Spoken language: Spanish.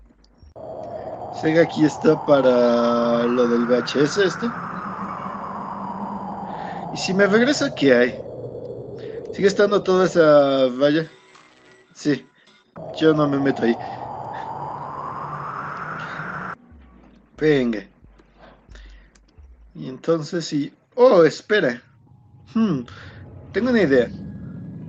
Siga aquí está para lo del VHS este. Y si me regreso, ¿qué hay? Sigue estando toda esa valla. Sí, yo no me meto ahí. Venga. Y entonces si. Oh, espera. Hmm, tengo una idea.